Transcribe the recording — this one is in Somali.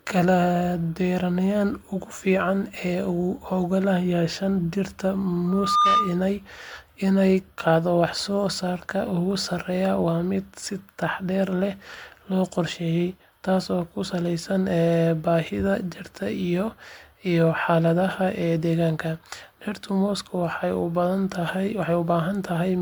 Kala dheeraynta ugu fiican ee u oggolaanaysa dhirta muuska inay gaadho wax soo saarka ugu sarreeya waa mid si taxadar leh loo qorsheeyo taasoo ku saleysan baahida dhirta iyo xaaladaha deegaanka. Dhirta muuska waxay u baahan tahay